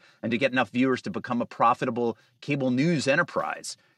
and to get enough viewers to become a profitable cable news enterprise.